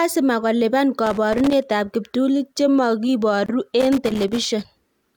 lasima kolipan koborunetab kiptulit che mogiboru en telebision